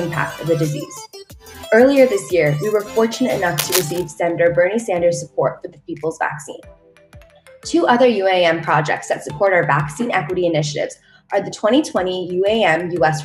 impact of the disease. Earlier this year, we were fortunate enough to receive Senator Bernie Sanders' support for the People's Vaccine. Two other UAEM projects that support our vaccine equity initiatives are the 2020 UAEM US